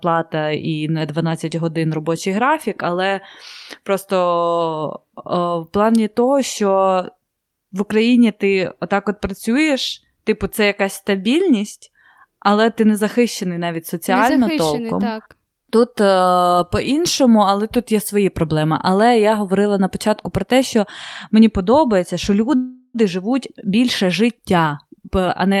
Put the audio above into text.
плата, і не 12 годин робочий графік, але просто в плані того, що в Україні ти отак от працюєш, типу, це якась стабільність, але ти не захищений навіть соціально не захищений, толком. так. Тут е, по-іншому, але тут є свої проблеми. Але я говорила на початку про те, що мені подобається, що люди живуть більше життя, а не